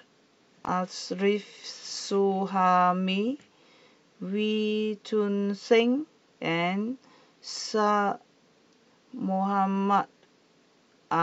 Arif Suhaimi Wee Choon Seng and Syed Mohamed